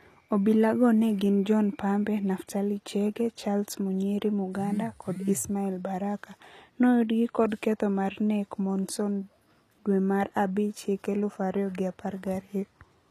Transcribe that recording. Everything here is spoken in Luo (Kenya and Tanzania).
Obila go ne gin John Pambe, Naftali Chege, Charles Munyiri Muganda kod Ismael Baraka. Noyudgi kod ketho mar nek Monson dwe mar abich hik eluf ario gi apar gario.